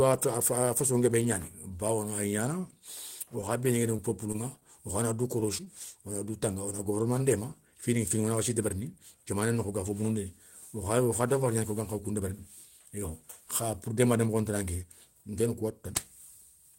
fasso nguébé gnani. bawoni a ya gnana wo kha béni guéni peupoulou ŋa wo khana dou kourossi wona dou tanga wona gouvernement ndéma fini ŋa fini wona wassi débérini, diamané nokho ga fo bonondini, wo kha devoir gnani kéŋa wongakhaw koun débérini yo kha pour démandé mokhon tanan ké, nkéna kouya tou tani.